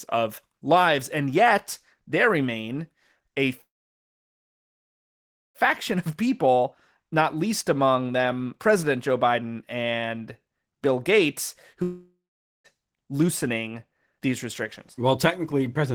of lives. And yet, there remain a faction of people, not least among them President Joe Biden and Bill Gates, who loosening these restrictions. Well, technically, President